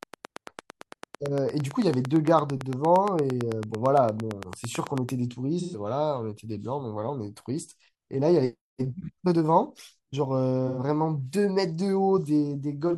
Euh, et du coup, il y avait deux gardes devant. Et euh, bon, voilà, bon, c'est sûr qu'on était des touristes. Voilà, on était des blancs, mais voilà, on est des touristes. Et là, il y avait deux gardes devant, genre euh, vraiment deux mètres de haut, des, des